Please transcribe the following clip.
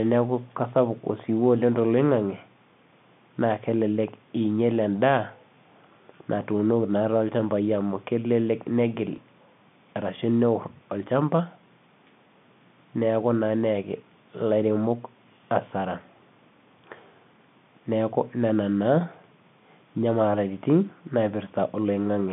eneeku kesapuk osiwuo oleng' toloingange, naa kelelek iinyial endaa, naatuunoki naa tolchambai amu kelelek negil, arashu neor olchamba, neeku naa neeki ilairemok hasara. Neeku niana naa, inyamalaritin naipirta oloingange.